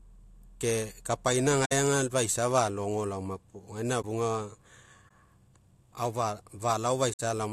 ke kapaina gae- aga faisa falogo, puo, egaina afuga falao fiasa laoma